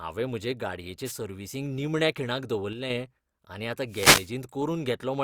हांवें म्हजे गाडयेचें सर्विसिंग निमण्या खिणाक दवरलें, आनी आतां गॅरेजींत करून घेतलों